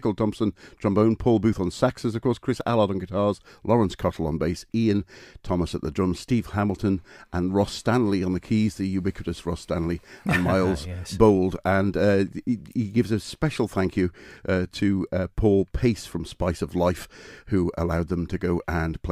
Nichol Thomson trombone, Paul Booth on saxes, of course, Chris Allard on guitars, Laurence Cottle on bass, Ian Thomas at the drums, Steve Hamilton and Ross Stanley on the keys, the ubiquitous Ross Stanley and Miles yes. Bold. And uh, he, he, gives a special thank you uh, to uh, Paul Pace from Spice of Life, who allowed them to go and play